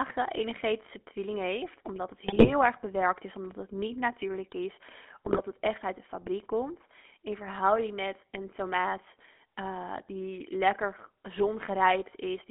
energetische trilling heeft. Omdat het heel erg bewerkt is, omdat het niet natuurlijk is, omdat het echt uit de fabriek komt. In verhouding met een tomaat eh, die lekker zongerijpt is,